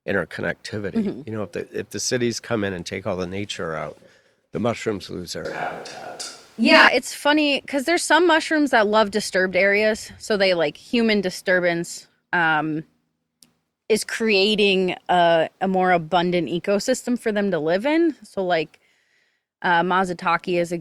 interconnectivity. Mm-hmm. You know, if the if the cities come in and take all the nature out, the mushrooms lose their habitat. Yeah, it's funny because there's some mushrooms that love disturbed areas, so they like human disturbance um, is creating a, a more abundant ecosystem for them to live in. So, like uh, Mazataki is a